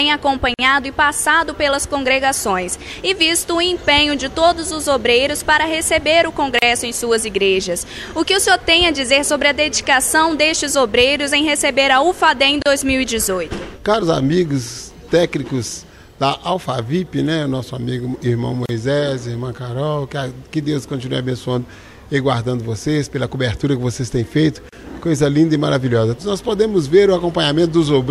acompanhado e passado pelas congregações e visto o empenho de todos os obreiros para receber o Congresso em suas igrejas. O que o senhor tem a dizer sobre a dedicação destes obreiros em receber a UFADEM em 2018? Caros amigos técnicos da Alfavip, né, nosso amigo irmão Moisés, irmã Carol, que, que Deus continue abençoando e guardando vocês, pela cobertura que vocês têm feito. Coisa linda e maravilhosa. Nós podemos ver o acompanhamento dos